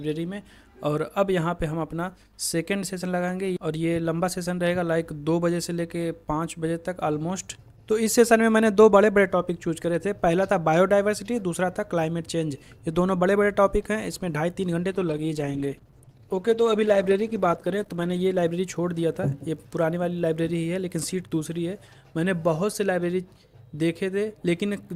library में और अब यहाँ पे हम अपना सेकेंड सेशन लगाएंगे और ये लंबा सेशन रहेगा लाइक दो बजे से लेके पाँच बजे तक ऑलमोस्ट तो इस सेशन में मैंने दो बड़े बड़े टॉपिक चूज करे थे पहला था बायोडाइवर्सिटी दूसरा था क्लाइमेट चेंज ये दोनों बड़े बड़े टॉपिक हैं इसमें ढाई तीन घंटे तो लग ही जाएंगे ओके तो अभी लाइब्रेरी की बात करें तो मैंने ये लाइब्रेरी छोड़ दिया था ये पुरानी वाली लाइब्रेरी ही है लेकिन सीट दूसरी है मैंने बहुत से लाइब्रेरी देखे थे लेकिन